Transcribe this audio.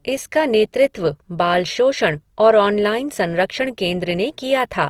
इसका नेतृत्व बाल शोषण और ऑनलाइन संरक्षण केंद्र ने किया था।